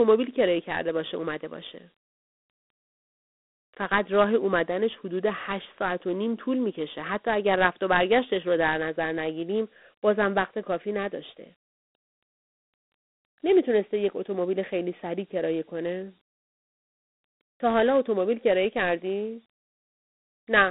اتومبیل کرایه کرده باشه اومده باشه. فقط راه اومدنش حدود 8 ساعت و نیم طول میکشه. حتی اگر رفت و برگشتش رو در نظر نگیریم بازم وقت کافی نداشته. نمیتونسته یک اتومبیل خیلی سریع کرایه کنه؟ تا حالا اتومبیل کرایه کردی؟ نه